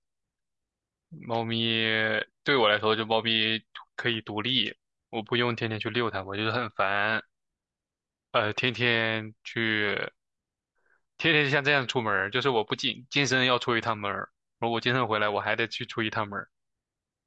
猫咪对我来说，就猫咪可以独立，我不用天天去遛它，我就是很烦。呃，天天去，天天就像这样出门儿就是我不仅健身要出一趟门儿，而我健身回来我还得去出一趟门儿